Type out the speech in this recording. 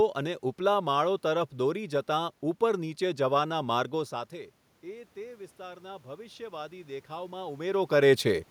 અને ઉપલા માળો તરફ દોરી જતાં ઉપર નીચે જવાના માર્ગો સાથે, એ તે વિસ્તારના ભવિષ્યવાદી દેખાવમાં ઉમેરો કરે છે,